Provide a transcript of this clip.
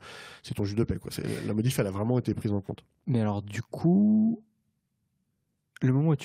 c'est ton juge de paix. Quoi. La modif, elle a vraiment été prise en compte. Mais alors, du coup, le moment où tu